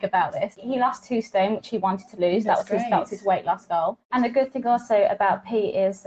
about this. He lost two stone, which he wanted to lose. that was, his, that was his weight loss goal. And the good thing also about Pete is,